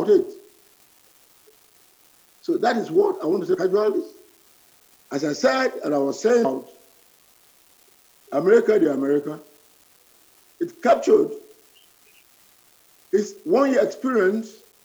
it. So that is what I want to say casualties. As I said, and I was saying America, the America, it captured his one year experience